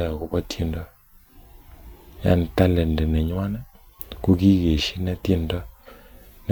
akobo tiendo kasit nyuan kokikesyi tiendo ,